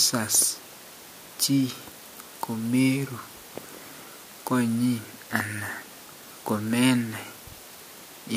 isas chii komeruu konyin anan komenai